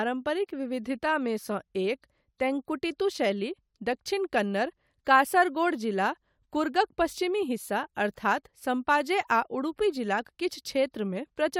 पारम्परिक विविधतामे सँ एक, तेंकुटित्तु शैली, दक्षिण कन्नड़, कासरगोड जिला, कुर्गक पश्चिमी हिस्सा अर्थात संपाजे आ उडुपी जिलाक किछु क्षेत्रमे